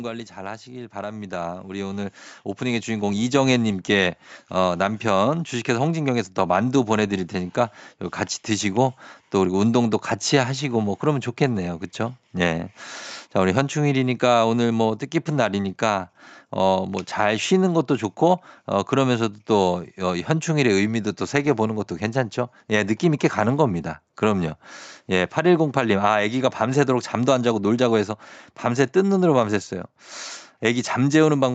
관리 잘 하시길 바랍니다. 우리 오늘 오프닝의 주인공 이정혜님께 어, 남편 주식회사 홍진경에서 더 만두 보내드릴 테니까 같이 드시고 또그리 운동도 같이 하시고 뭐 그러면 좋겠네요. 그렇죠? 예. 자, 우리 현충일이니까 오늘 뭐 뜻깊은 날이니까 어 뭐 잘 쉬는 것도 좋고 어 그러면서도 또 어, 현충일의 의미도 또 새겨 보는 것도 괜찮죠? 예, 느낌 있게 가는 겁니다. 그럼요. 예, 8108님. 아, 아기가 밤새도록 잠도 안 자고 놀자고 해서 밤새 뜬 눈으로 밤샜어요. 아기 잠 재우는 방법